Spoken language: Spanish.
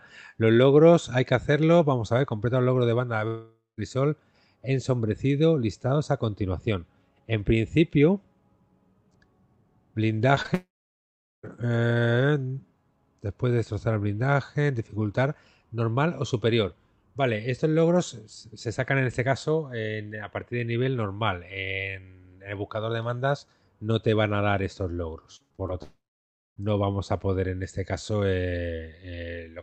Los logros hay que hacerlo. Vamos a ver, completar el logro de banda de crisol ensombrecido listados a continuación. En principio, blindaje, Eh, después de destrozar el blindaje, dificultad normal o superior. Vale, estos logros se sacan en este caso a partir de nivel normal. En, el buscador de mandas no te van a dar estos logros. Por lo no vamos a poder en este caso, eh, eh, lo